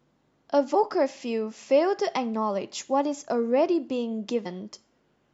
a vocal few fail to acknowledge what is already being given